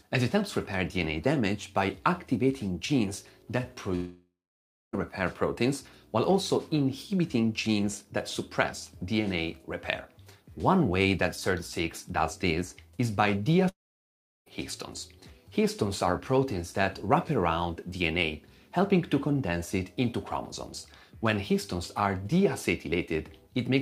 as it helps repair DNA damage by activating genes that repair proteins while also inhibiting genes that suppress DNA repair. One way that SIRT6 does this is by deacetylating histones. Histones are proteins that wrap around DNA, helping to condense it into chromosomes. When histones are deacetylated, it makes